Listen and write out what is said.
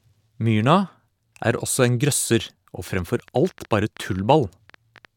Myrna er også en grøsser, og fremfor alt bare tullball.